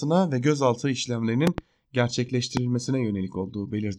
ve gözaltı işlemlerinin gerçekleştirilmesine yönelik olduğu